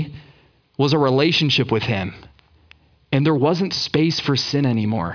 was a relationship with Him. And there wasn't space for sin anymore.